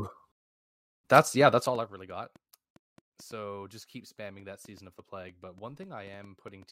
That's yeah, that's all I've really got. So just keep spamming that season of the plague. But one thing I am putting